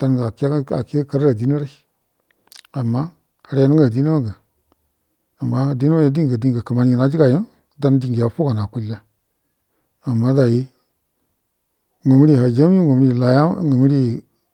akega kare adinarai hiren nga adina ngə ma adina dingə-dingə kəmani najigaiya dan dingə yafugan akula amma daji ngumuri hajam yui ngumuri layama ngumuni